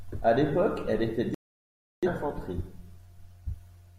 À l’époque, elle est l'infanterie.